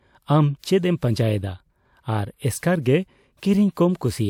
ᱟᱢ ᱪᱮᱫᱼᱮᱢ ᱯᱟᱸᱡᱟᱭᱮᱫᱟ ᱟᱨ ᱮᱥᱠᱟᱨ ᱜᱮ ᱠᱤᱨᱤᱧ ᱠᱚᱢ ᱠᱩᱥᱤᱭᱟᱜᱼᱟ